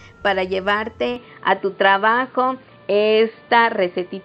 para llevarte a tu trabajo esta recetita